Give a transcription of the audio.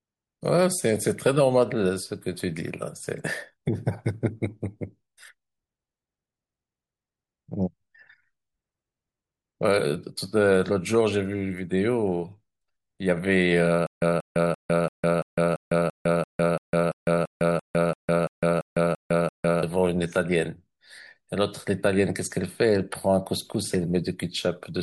ouais, c'est c'est très normal euh, ce que tu dis là. C'est... Ouais, tout, euh, l'autre jour, j'ai vu une vidéo. Il y avait euh, devant une Italienne. Et l'autre, l'Italienne, qu'est-ce qu'elle fait? Elle prend un couscous et elle met du ketchup